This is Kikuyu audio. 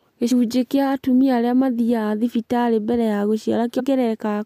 Gĩcunjĩ kĩa atumia arĩa mathiaga thibitarĩ mbele ya gũciara kĩongererekaga